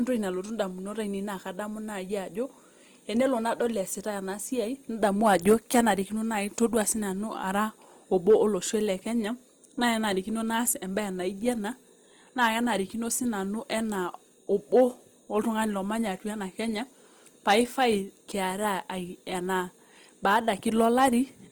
nalotu indamunot aine ajo tenelo nadol eesitai ena siai nadol ajoore sii nanu ara enolosho lekenya, naa kenarikino naasa ena. Kenarikono naas ena te pooki